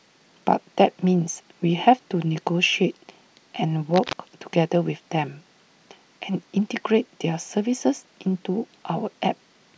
but that means we have to negotiate and work together with them and integrate their services into our app